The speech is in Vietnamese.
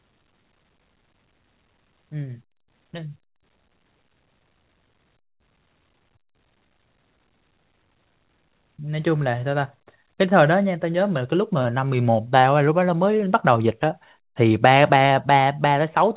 Ừ. nói chung là sao ta cái thời đó nha tao nhớ mình cái lúc mà năm 11, tao á, lúc đó nó mới bắt đầu dịch đó thì ba ba ba ba tới sáu